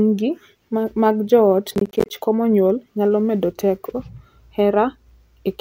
tungni mag joot nikech komo nyuol nyalo medo tego hera e